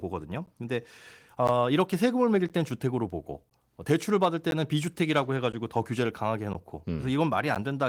보거든요. 근데 어, 이렇게 세금을 매길 때는 주택으로 보고 어, 대출을 받을 때는 비주택이라고 해가지고 더 규제를 강하게 해놓고 음. 그래서 이건 말이 안 된다